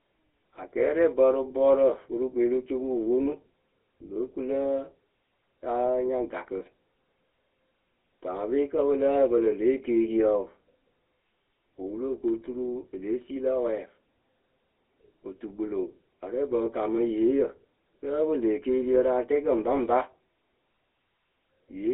Akɛɛrɛɛbǝ rɨ bɔɔrǝ Worokoe lo co pɨ wɨ ponu Pɨ lóo ku lǝ áa nya gakǝ paape kǝ́ pɨ lǝ́ǝ pɨlɨ lě ekeeriyǝ wɔɔ, ŋwɨ wɨ lóo ku oturu wɨ lée fii lǝ wɛɛwǝ, otukpǝlo, arɛɛbǝ pɨ kamɨ yeeyǝ lǝ́ǝ pɨlɨ ekeeriyǝ rɨ atɛɛkǝ ŋpaŋpa Yeeyǝ